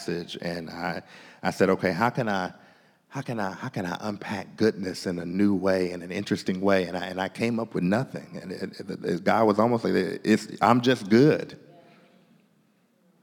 passage, and I, I said, okay, how can I, how can I, how can I unpack goodness in a new way, in an interesting way? And I, and I came up with nothing. And it, it, it, God was almost like, it's, I'm just good.